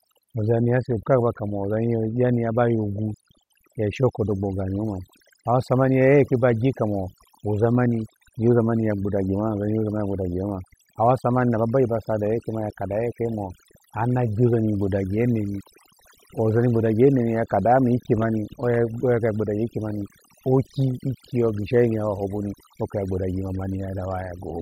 Oza ni ya seka ba kamo, oza ni ya na ba yogwu ya shoko do gbo ga ni oma, awasa mani ba yi leke ba gye kamo oza mani yoza ma ni ya gbodagye, oza ni mani ya gbo dagye ni oma, awasa mani na ba bagye ba sa day eke, mani ya kada yeke mo ana joza ni gbodagye ene ni, koza ni gbodagyene ya kadaa mo ikemani, oya gege ya gbodagye ikemani, owikiyi kpikyiyo gishayi ni ya wa ohobo ni, oki ya ghbodagye mamani yadawa gohoba